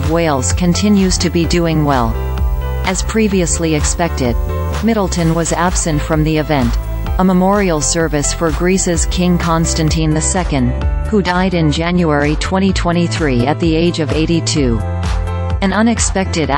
of Wales continues to be doing well. As previously expected, Middleton was absent from the event. A memorial service for Greece's King Constantine II, who died in January 2023 at the age of 82. An unexpected